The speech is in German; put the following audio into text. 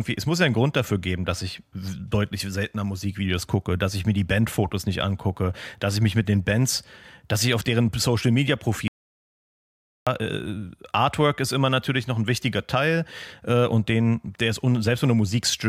irgendwie, es muss ja einen Grund dafür geben, dass ich deutlich seltener Musikvideos gucke, dass ich mir die Bandfotos nicht angucke, dass ich mich mit den Bands, dass ich auf deren Social Media Profile ja. Äh, Artwork ist immer natürlich noch ein wichtiger Teil äh, und den, der ist selbst wenn du Musik